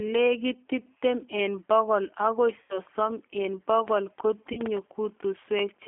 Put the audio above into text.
chelegit tiptem eng pokol agoi sosom eng pokol kotinye kutusweek